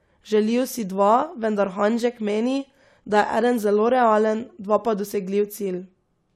Želijo si dva, vendar Hanžek meni, da je eden zelo realen, dva pa dosegljiv cilj.